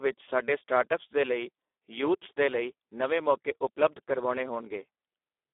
ਵਿੱਚ ਸਾਡੇ ਸਟਾਰਟਅੱਪਸ ਦੇ ਲਈ, ਯੂਥਸ ਦੇ ਲਈ ਨਵੇਂ ਮੌਕੇ ਉਪਲੱਬਧ ਕਰਵਾਉਣੇ ਹੋਣਗੇ।